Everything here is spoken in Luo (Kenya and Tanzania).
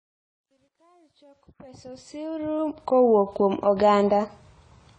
Sirkal choko pes osuru kowuok kuom oganda.